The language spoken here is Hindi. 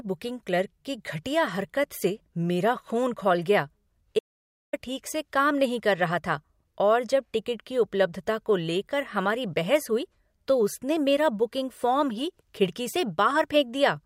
बुकिंग क्लर्क की घटिया हरकत से मेरा ख़ून खौल गया, ठीक से काम नहीं कर रहा था और जब टिकट की उपलब्धता को लेकर हमारी बहस हुई, तो उसने मेरा बुकिंग फॉर्म ही खिड़की से बाहर फेंक दिया।